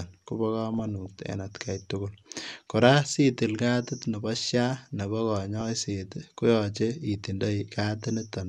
kopokomonut en atkai tugul, kora sitil katit nepo SHA nepo konyoiset koyoche itindoi katinito